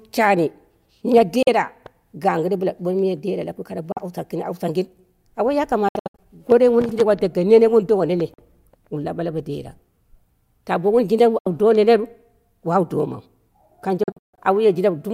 shani miya dera gangɨre bɨla ɓɨl miya dera koro bo hausha gɨn. haushangin ai yakamatau, gorei wun yilduwa dage nene wun do wa nene wun lab bale bo dera ta wun jindawuu au do neneru, wawu domau kanjeu ai wuye jinda wu dumbo